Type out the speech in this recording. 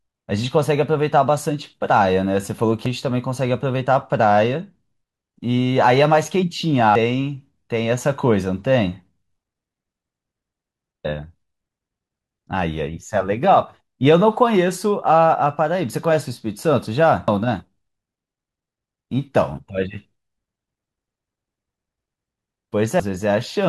a gente consegue aproveitar bastante praia, né? Você falou que gente também consegue aproveitar a praia. E aí é mais quentinha a Tem, tem essa coisa, não tem? É. Aí, aí, isso é legal. E eu não conheço a, a Paraíba. Você conhece o Espírito Santo já? Não, né? Então, então a gente- pois é, às vezes é a